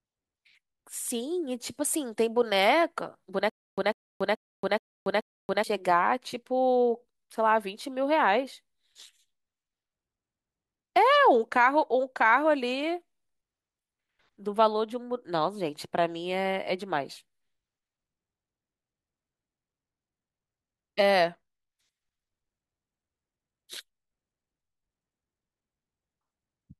Sim, e tipo assim, tem boneca. Boneca chegar, tipo, sei lá, 20 mil reais. É, um carro, um carro ali do valor de um. bo- Não, gente, pra mim é, é demais. É.